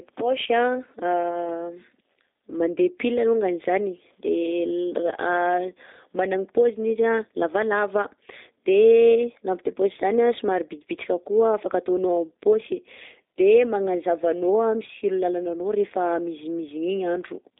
poche mandeha pile alongany zany, de raha managny paoziny izy a lavalava, de lampe de poche zany a somary bitibitika koa afaka ataonao amin'ny poche, de magnazavanao mitsilo lalana anao rehefa mizimizigna igny andro.